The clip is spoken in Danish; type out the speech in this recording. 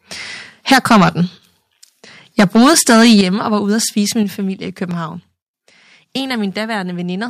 Her kommer den. Jeg boede stadig hjemme og var ude at spise min familie i København. En af mine daværende veninder